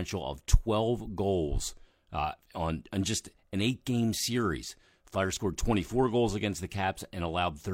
of 12 goals uh, on, on just an eight game series. Flyers scored 24 goals against the Caps and allowed